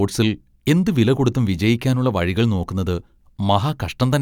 സ്പോർട്സിൽ എന്തുവിലകൊടുത്തും വിജയിക്കാനുള്ള വഴികൾ നോക്കുന്നത് മഹാകഷ്ടം